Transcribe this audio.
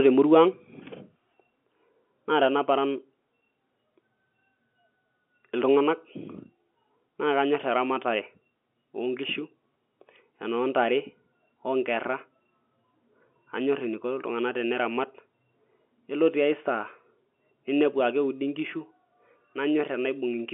temurua aang naatanaparan iltung'anak naakanyor eramatare oonkishu, enooontare, onkera anyor eneiko iltung'anak teneramat Yiolo tiae saa ninepu aakeudi inkishu nanyor tenaibung inkishu